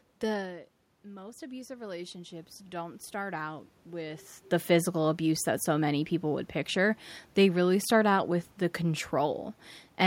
The most abusive relationships don't start out with the physical abuse that so many people would picture. They really start out with the control.